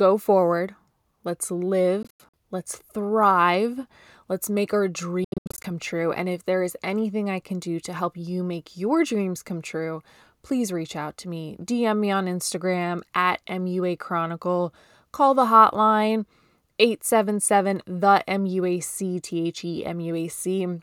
go forward. Let's live. Let's thrive. Let's make our dreams come true. And if there is anything I can do to help you make your dreams come true, please reach out to me. DM me on Instagram at MUA Chronicle. Call the hotline. 877 the MUAC T H E M U A C.